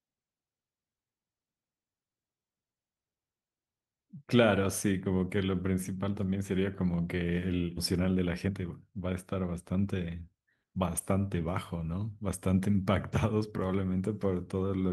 Claro, sí, como que lo principal también sería como que el, emocional de la gente va a estar bastante, bastante bajo, ¿no? Bastante impactados probablemente por todo lo